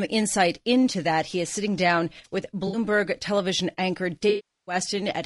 insight into that. He is sitting down with Bloomberg television anchor David Westin at